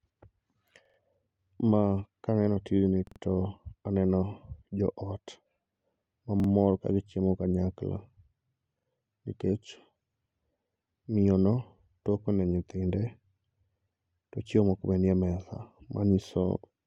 Ma kaneno tijni to aneno joot mamor ka gichiemo kanyakla nikech miyono toko ne nyithinde to chiemo moko be nie mesa manyiso